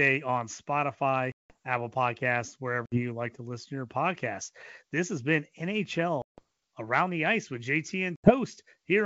day on Spotify, Apple Podcasts, wherever you like to listen to your podcast. This has been NHL Around the Ice with JT and Toast here